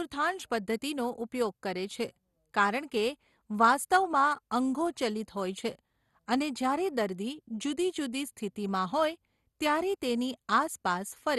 ચતુર્થાંશ પદ્ધતિનો ઉપયોગ કરે છે કારણ કે, વાસ્તવમાં, અંગો ચલિત હોય છે અને જ્યારે દર્દી જુદી જુદી સ્થિતિમાં હોય ત્યારે તેની આસપાસ ફરે